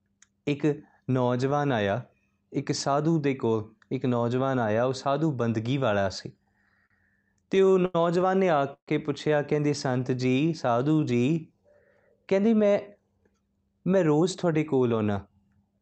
ਇੱਕ ਨੌਜਵਾਨ ਆਇਆ ਇੱਕ ਸਾਧੂ ਦੇ ਕੋਲ ਇੱਕ ਨੌਜਵਾਨ ਆਇਆ ਉਹ ਸਾਧੂ ਬੰਦਗੀ ਵਾਲਾ ਸੀ ਤੇ ਉਹ ਨੌਜਵਾਨ ਨੇ ਆ ਕੇ ਪੁੱਛਿਆ ਕਹਿੰਦੀ ਸੰਤ ਜੀ ਸਾਧੂ ਜੀ ਕਹਿੰਦੀ ਮੈਂ ਮੈਂ ਰੋਜ਼ ਤੁਹਾਡੇ ਕੋਲ ਆਉਣਾ